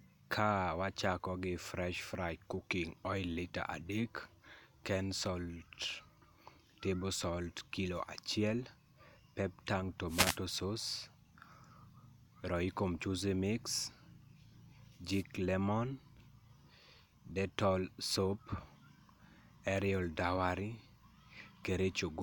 ka wachako gi fresh fry cooking oil lita adek, kensalt table salt kilo achiel, peptang tomato sauce, Royco mchuzi mix, jik lemon, dettol soap, Aerial downy, Kericho